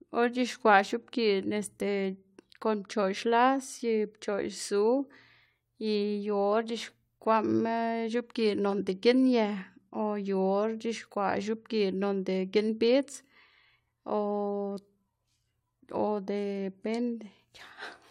or c̲h̲ixkwa' x̱o'bgi'n este kon pchoꞌx las y pchoꞌx zu y yu or c̲h̲ixkwaꞌma x̱oꞌbgiꞌn noꞌnda giꞌn ye o yu or c̲h̲ixkwaꞌ x̱oꞌbgiꞌn noꞌnda giꞌn bidz o depende.